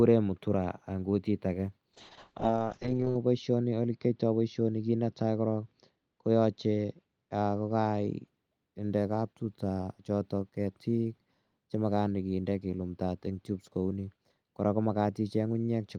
mutura eng' kutik age. Eng' yu ole kiyaitai poishoni, kiit netai korok ko yache kokainde kaptuta chotok ketiik che makat nyikinde kelumdaat en tubes kou ni. Kora ko makat icheng' ng'ung'unyek che